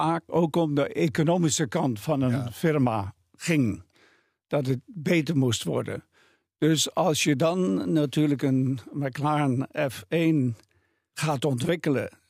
ook om de economische kant van een firma ging. Dat het beter moest worden. Dus als je dan natuurlijk een McLaren F1 gaat ontwikkelen,